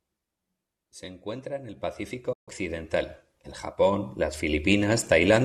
Se encuentra en el Pacífico occidental: el Japón, las Filipinas,